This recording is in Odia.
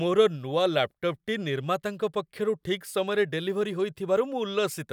ମୋର ନୂଆ ଲାପ୍‌ଟପ୍‌ଟି ନିର୍ମାତାଙ୍କ ପକ୍ଷରୁ ଠିକ୍ ସମୟରେ ଡେଲିଭରୀ ହୋଇଥିବାରୁ ମୁଁ ଉଲ୍ଲସିତ।